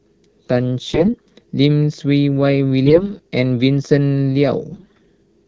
Tan Shen Lim Siew Wai William and Vincent Leow